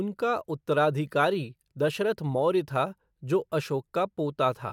उनका उत्तराधिकारी दशरथ मौर्य था, जो अशोक का पोता था।